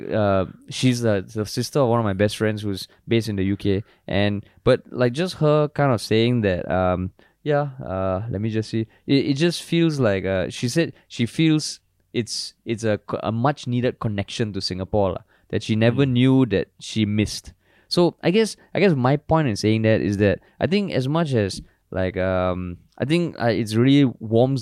uh, she's the, the sister of one of my best friends who's based in the UK, and but like just her kind of saying that. Um, yeah. Uh, let me just see. It, it just feels like uh, she said she feels it's it's a, a much needed connection to Singapore la, that she never mm. knew that she missed. So I guess I guess my point in saying that is that I think as much as like um I think uh, it's really warms